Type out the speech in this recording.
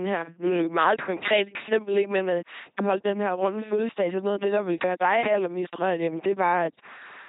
her, nu er det et meget konkret eksempel, ikke, men uh, du holdt den her runde fødselsdag, så noget af det, der vil gøre dig allermest rørt, jamen, det var, at